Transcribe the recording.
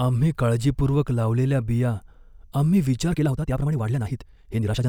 आम्ही काळजीपूर्वक लावलेल्या बिया आम्ही विचार केला होता त्याप्रमाणे वाढल्या नाहीत हे निराशाजनक